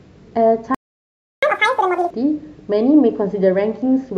at a time of higher student mobility many may consider rankings